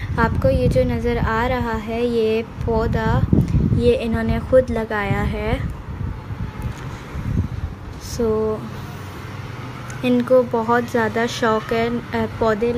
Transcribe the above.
आपको ये जो नज़र आ रहा है ये पौधा ये इन्होंने खुद लगाया है सो so, इनको बहुत ज़्यादा शौक है पौधे